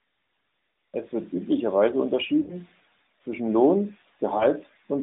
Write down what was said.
Es wird üblicherweise unterschieden zwischen Lohn, Gehalt und